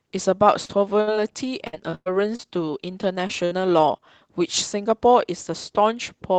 it's about sovereignty and adherence to international law which Singapore is a staunch